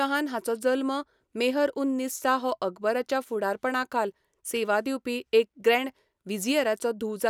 हाचो जल्म मेहर उन निस्सा हो अकबराच्या फुडारपणाखाल सेवा दिवपी एक ग्रँड व्हिझियराची धूव